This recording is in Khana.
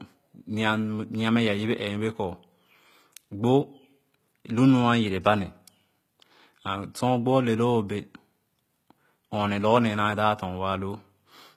niane wɛɛ yebeee norbe kor gbo lu nua yerebane sor gbo le loo o be nɔɔne lorgornee na dap sa a torn waaloo